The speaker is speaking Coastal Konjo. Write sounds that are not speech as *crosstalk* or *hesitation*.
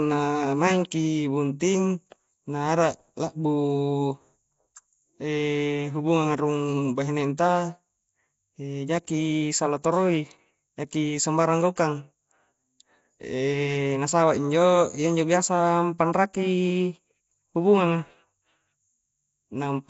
punna maeng ki bunting na arak lakbu *hesitation* hubungang a rung bahineng ta *hesitation* jaki sala toroi jaki sambarang gaukang *hesitation* na sabak injo iya injo biasa panraki hubungang a nampa